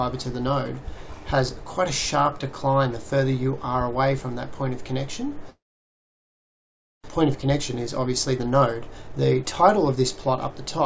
fiber to the node, has quite a sharp decline the further you are away from that point of connection. point of connection is obviously the node. The title of this plot up the top